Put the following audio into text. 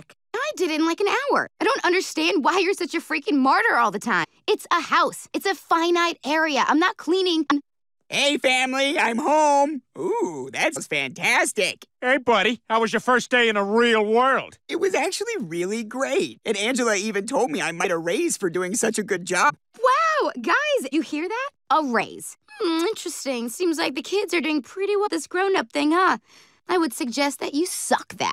I did it in like an hour. I don't understand why you're such a freaking martyr all the time. It's a house. It's a finite area. I'm not cleaning Hey, family, I'm home. Ooh, that smells fantastic. Hey, buddy, how was your first day in a real world? It was actually really great. And Angela even told me I might get a raise for doing such a good job. Wow, guys, you hear that? A raise. Hmm, interesting. Seems like the kids are doing pretty well at this grown up thing, huh? I would suggest that you suck that.